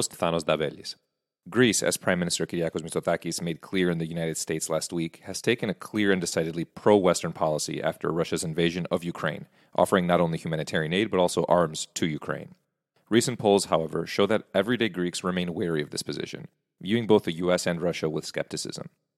host, Thanos Davelis. Greece, as Prime Minister Kyriakos Mitsotakis made clear in the United States last week, has taken a clear and decidedly pro Western policy after Russia's invasion of Ukraine, offering not only humanitarian aid but also arms to Ukraine. Recent polls, however, show that everyday Greeks remain wary of this position, viewing both the US and Russia with skepticism.